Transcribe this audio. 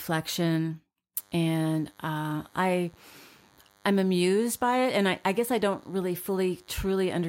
reflection, and uh, I I'm amused by it. And I, I, guess I don't really fully, truly